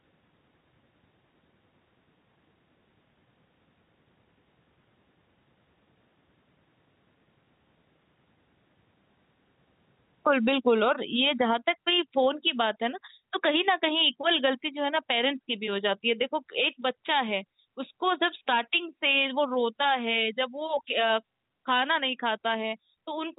बिल्कुल बिल्कुल और ये जहां तक भी फोन की बात है ना तो कहीं ना कहीं इक्वल गलती जो है ना पेरेंट्स की भी हो जाती है देखो एक बच्चा है उसको जब स्टार्टिंग से वो रोता है जब वो अ, खाना नहीं खाता है तो उनको